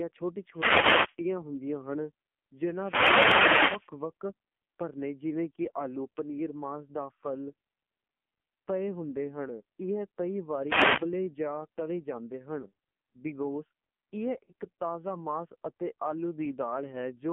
چھوٹی چھوٹی پٹیاں ہوندیاں ہن۔ جناں دے اندر وکھ وکھ بھرنے جیوں دے آلو، پنیر، ماس تے پھل دی فلنگ ہوندی ہے۔ ایہ کئی واری اُبالے جا تلے جاندے ہن۔